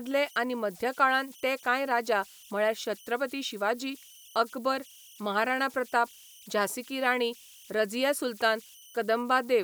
आदले आनी मध्य काळान ते कांय राजा म्हळ्यार छत्रपती शिवाजी ,अकबर ,महाराणा प्रताप, झासी की राणी, रजिया सुलतान, कंदबा देव